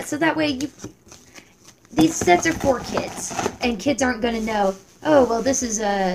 So that way, you these sets are for kids, and kids aren't going to know. Oh well, this is a